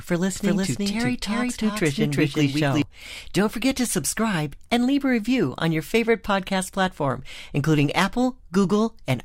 for listening to Terry Talks Nutrition Weekly Show. Don't forget to subscribe and leave a review on your favorite podcast platform, including Apple, Google, and